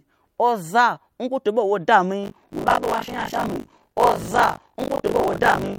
oza nkwoto ɓo n woda nmii waɓaɓe wa she nya asha n mii oza nkwo toɓo nwo da n mii